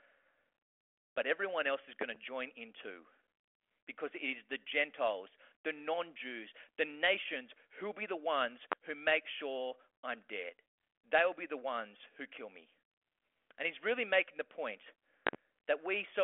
but everyone else is going to join in too because it is the Gentiles, the non Jews, the nations who'll be the ones who make sure I'm dead. They will be the ones who kill me. And he's really making the point that we so